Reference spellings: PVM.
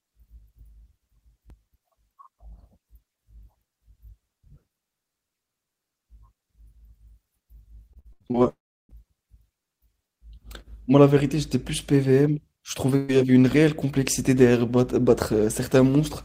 Ouais. Moi, la vérité, j'étais plus PVM. Je trouvais qu'il y avait une réelle complexité derrière battre, battre, euh, certains monstres.